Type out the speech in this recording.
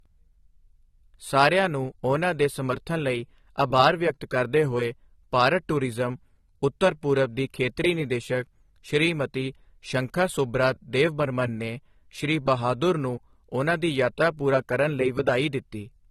ਸਾਰਿਆਂ ਨੂੰ ਉਨ੍ਹਾਂ ਦੇ ਸਮਰਥਨ ਲਈ ਆਭਾਰ ਵਿਅਕਤ ਕਰਦੇ ਹੋਏ ਭਾਰਤ ਟੂਰਿਜ਼ਮ, ਉੱਤਰ ਪੂਰਬ ਦੀ ਖੇਤਰੀ ਨਿਰਦੇਸ਼ਕ ਸ਼੍ਰੀਮਤੀ ਸ਼ੰਖਾ ਸੁਭ੍ਰਾ ਦੇਵਬਰਮਨ ਨੇ ਸ਼੍ਰੀ ਬਹਾਦੁਰ ਨੂੰ ਉਨ੍ਹਾਂ ਦੀ ਯਾਤਰਾ ਪੂਰਾ ਕਰਨ ਲਈ ਵਧਾਈ ਦਿੱਤੀ।